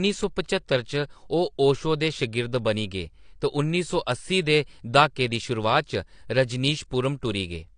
उन्नी सौ पच्हत्तर च, ओह्‌‌ ओशो दे शगिर्द बनी गे ते उन्नी सौ अस्सी दे द्हाके दी शुरुआत च, रजनीशपुरम टुरी गे।